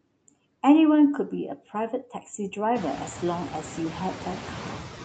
anyone could be a pirate taxi driver as long as you had a car